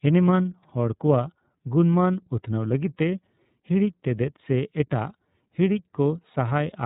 ᱮᱱᱮᱢᱟᱱ ᱦᱚᱲ ᱠᱚᱣᱟᱜ ᱜᱩᱱᱼᱢᱟᱹᱱ ᱩᱛᱷᱱᱟᱹᱣ ᱞᱟᱹᱜᱤᱫᱛᱮ, ᱦᱤᱲᱤᱡ ᱛᱮᱛᱮᱫ ᱥᱮ ᱮᱴᱟᱜ ᱦᱤᱲᱤᱡ ᱠᱚ ᱥᱟᱦᱟᱭ